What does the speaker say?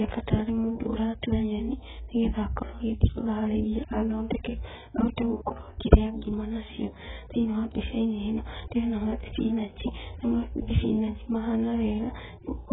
tarĩ mũndũ ũratua nyeni, nĩgetha akorwo agĩthiĩ kũharĩria athondeke ahote gũkorwo akĩrĩa ngima nacio. Thĩiniĩ wa mbica-inĩ ĩno, ndĩrona mathibinanji, na mathibinanji mahana wega, nĩ gũkorwo